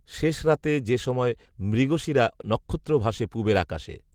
শেষ রাতে যে সময়ে মৃগশিরা নক্ষত্র ভাসে পুবের আকাশে